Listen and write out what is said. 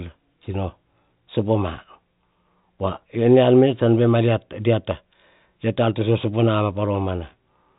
tsi nor sopo ma mia ar veri tsan baim ma riata, reats ar to so sopo ma pa romana,